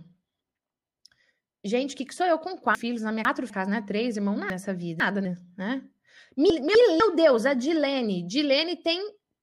Gente, o que, que sou eu com quatro filhos na minha casa? Não é três, irmão, nada nessa vida, né? Mil... Meu Deus, a Dilene. Dilene tem